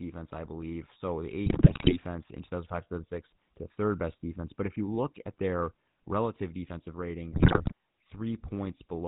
defense, I believe. So the eighth mm-hmm. best defense in 2005, 2006 to the third best defense. But if you look at their relative defensive rating, they're three points below